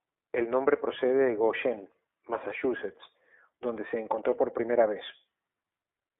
El nombre procede de Goshen, Massachusetts, donde se encontró por primera vez.